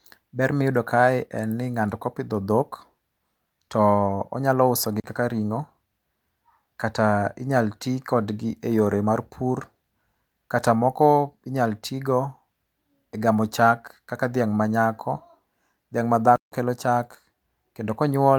Ber miyudo kae ni ng'ato kopidho dhok to onyalo uso gi kaka ringo kata inyalo ti kodgi eyo mar pur kata moko inyalo ti go e gamo chak kaka dhiang manyako kelo chak kendo konyuol